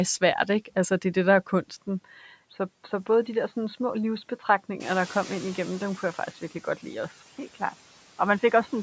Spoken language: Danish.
svært, ikke? Altså, det er det, der er kunsten. Så, så både de der sådan små livsbetragtninger, der kom ind igennem, dem kunne jeg faktisk virkelig godt lide også. Helt klart. Og man fik også sådan et